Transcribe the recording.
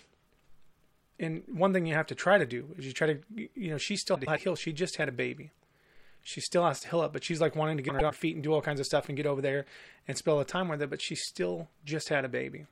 and one thing you have to try to do is you try to you know she still had to heal she just had a baby she still has to heal up but she's like wanting to get on her feet and do all kinds of stuff and get over there and spend all the time with it but she still just had a baby